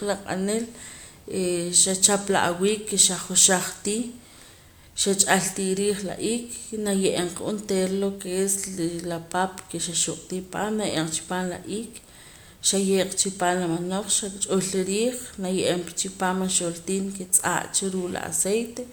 la q'anil eh xachap la awiik ke xajoxaj tii xach'al tii riij la iik naye'em onteera lo ke es la paapa ke xaxuq'tii paam maye'em qa chipaam la iik xaye'qa chipaam la maloj xach'ula riij naye'eem pa chipaam la xortiin ke tz'aa' cha ruu' la aceite